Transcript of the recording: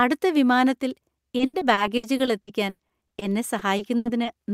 അടുത്ത വിമാനത്തിൽ എന്‍റെ ബാഗേജുകൾ എത്തിക്കാൻ എന്നെ സഹായിക്കുന്നതിന്